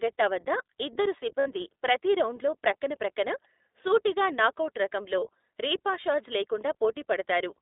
regatta వద్ద, ఇద్దరు సిబ్బంది ప్రతి రౌండ్లో ప్రక్కన ప్రక్కన, సూటిగా నాక్ అవుట్ రకంలో, రేపాషాజ్ లేకుండా పోటీ పడతారు,